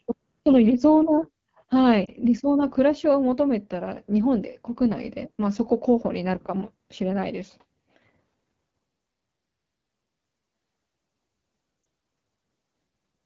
その理想な、はい、理想な暮らしを求めたら、日本で、国内で、まあそこ候補になるかもしれないです。